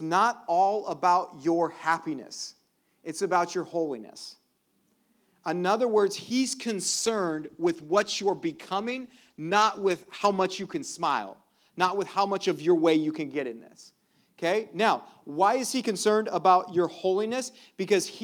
not all about your happiness, it's about your holiness. In other words, He's concerned with what you're becoming, not with how much you can smile, not with how much of your way you can get in this. Okay? Now, why is he concerned about your holiness? Because he